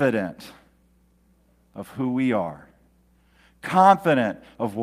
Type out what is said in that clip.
of who we are, confident of